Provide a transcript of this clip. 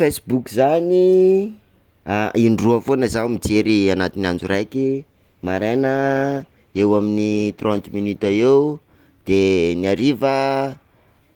facebook zany, indroa foana zaho mijery anatin'ny andro raiky, maraina eo amin'ny trentre minutes eo, de ny hariva